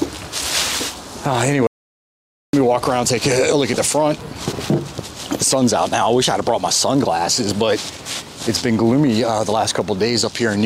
uh, anyway me walk around take a look at the front the sun's out now I wish I'd have brought my sunglasses but it's been gloomy uh, the last couple days up here in New